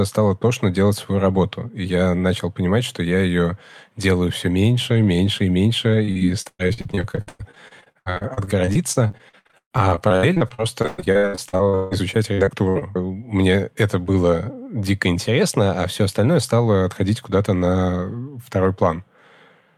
стало тошно делать свою работу. И я начал понимать, что я ее делаю все меньше, меньше и меньше, и стараюсь от нее как-то э, отгородиться. А параллельно просто я стал изучать редактуру. Мне это было дико интересно, а все остальное стало отходить куда-то на второй план.